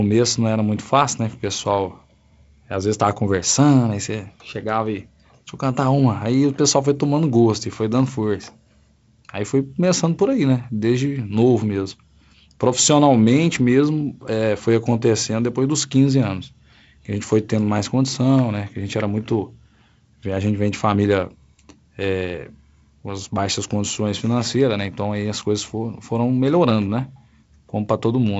começo não era muito fácil, né? O pessoal às vezes tava conversando, aí você chegava e. Deixa eu cantar uma. Aí o pessoal foi tomando gosto e foi dando força. Aí foi começando por aí, né? Desde novo mesmo. Profissionalmente mesmo, é, foi acontecendo depois dos 15 anos que a gente foi tendo mais condição, né? Que a gente era muito. A gente vem de família é, com as baixas condições financeiras, né? Então aí as coisas foram, foram melhorando, né? Como para todo mundo.